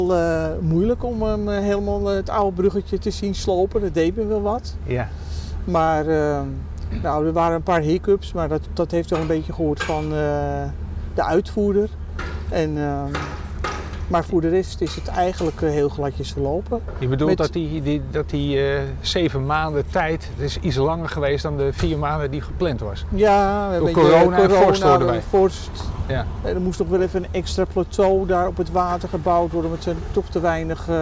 eh, moeilijk om hem helemaal het oude bruggetje te zien slopen. Dat deed me wel wat. Ja. Maar nou, er waren een paar hiccups, maar dat, dat heeft toch een beetje gehoord van de uitvoerder. En maar voor de rest is het eigenlijk eh, heel gladjes verlopen. Je bedoelt dat die, dat die eh, zeven maanden tijd is iets langer geweest dan de vier maanden die gepland was? Ja, we hebben corona, corona en vorst En Vorst. Ja. Eh, er moest toch wel even een extra plateau daar op het water gebouwd worden, want ze toch te weinig